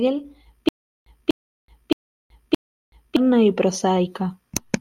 Hegel, moderna y prosaica.